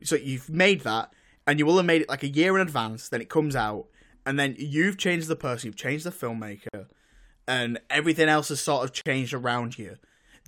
so you've made that and you will have made it like a year in advance, then it comes out, and then you've changed the person, you've changed the filmmaker, and everything else has sort of changed around you.